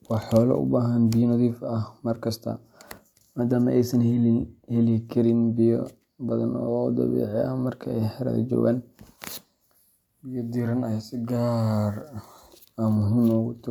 waa xoolo u baahan biyo nadiif ah mar kasta, maadaama aysan heli karin biyo badan oo dabiici ah marka ay xerada joogaan. Biyo diirran ayaa si gaar ah muhiim ugu ah